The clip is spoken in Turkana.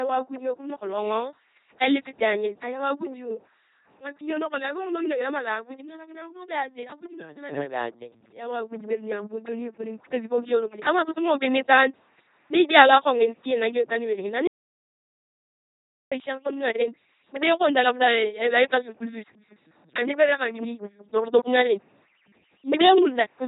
akuj ngakiro nakolong elipit ayong ngesi, ayau ngakiyo nakolong egoronekinin ngesi atamarea akuj kingarakinae ngakiro be ati akuj kingarakinae ibere be ati yau akuj ibore nia apotien ni ikon ngini kitospok iyong alokiding ama kitumau tani itaan nigiela kongin kinak iyong itaan ibore ingini. Ani emaisha kori ngaren ngido kon dong labda edaitae shool fees, aui bere kanaini torotok ngaren ngide ngulu dae.